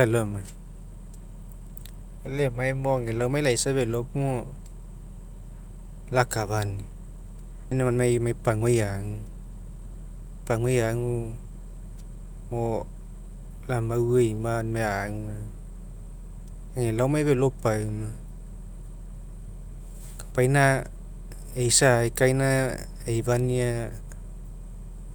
alao amai, elao emai, age laomai laisa felo po lakafania, lakafania aunimai amai paguai aguega, paguai agumo lau amau emima, aunimai agu, ega laomai felo pauma, kapaina eisa ae kaina eifania